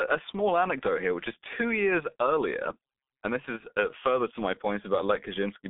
a small anecdote here, which is two years earlier, and this is uh, further to my point about Lech Kaczynski